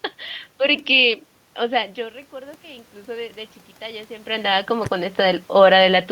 porque, o sea, yo recuerdo que incluso de, de chiquita yo siempre andaba como con esto del hora de la